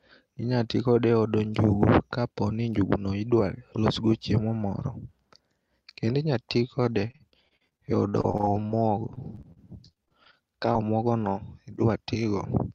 Inyatii kode eodo njugu kaponi njuguno idwalosgo chiemo moro. Kendo inyatii kode eodo omuogo ka omuogono idwatigo